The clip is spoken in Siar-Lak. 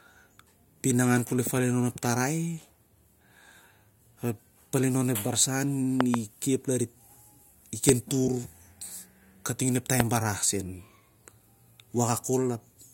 api nangan khol ep tarai ap ep falinon ep barsan iken khep lari tur, kating onep taem barah sen. Wakak khol ap